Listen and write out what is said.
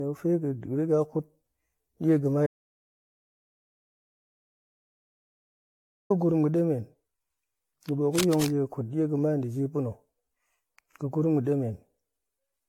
nye ga̱fe ga̱ riga ga̱ kut ɗie ga̱mai ga̱ gurum ga̱ ɗemen, ga̱ ɓoot ga̱ yong ji, ga̱ kut ɗie ga̱mai nda̱ ji pa̱na̱, ga̱ gurum ga̱ ɗemen.